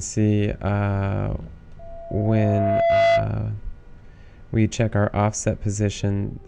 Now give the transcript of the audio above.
see, uh, when uh, we check our offset position,